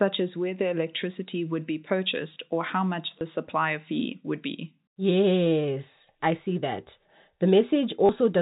such as where the electricity would be purchased or how much the supplier fee would be. Yes, I see that. The message also does